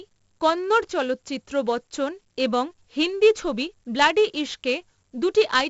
কন্নড় চলচ্চিত্র বচ্চন এবং হিন্দি ছবি ব্লাডি ইশকে দুটি